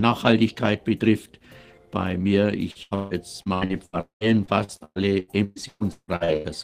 Nachhaltigkeit betrifft, bei mir, ich habe jetzt meine Pfarreien fast alle emissionsfrei. Das